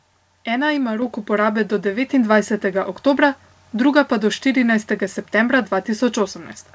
Ena ima rok uporabe do devetindvajsetega oktobra, druga pa do štirinajstega septembra dva tisoč osemnajst.